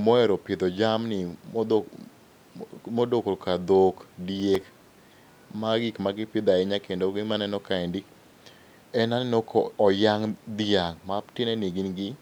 mohero pidho jamni modoko ka dhok, diek, mago e gik magipidho ahinya. Kendo maneno kaendi en aneno koyang' dhiang' matiende ni gin gi